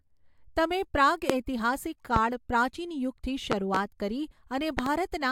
તમે પ્રાગૈતિહાસિક કાળ પ્રાચીન યુગથી શરૂઆત કરી અને ભારતના